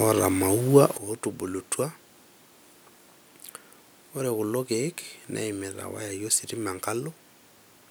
oota maua , otubulutua. Ore kulo kiek ,neimita ositima enkalo